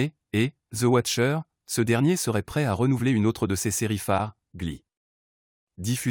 et The Watcher, ce dernier serait prêt à renouveler une autre de ses séries phares, Glee. Diffusé